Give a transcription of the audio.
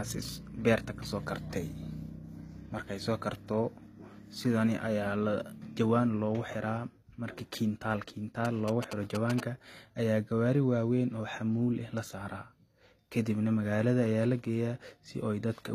ayay berta kasokartey, markay sokarto sidani aya jawan logu xira marki kintal kintal loguxiro jawanka aya gawari waweyn oo xamul ah lasara kadibnah magalada aya lageya sio dadka